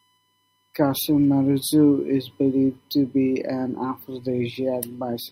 Casu marzu is believed to be an aphrodisiac by